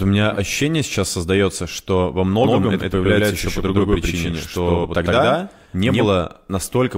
у меня ощущение сейчас создается, что во многом это появляется еще по другой причине, что вот тогда не было настолько